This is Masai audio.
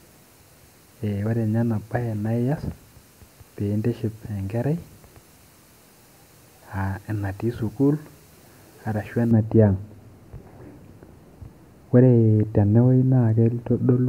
enetipata ena bae pee iyas pee intiship enkerai natii sukul ashu enatii ang ,ore tene naa kitodolu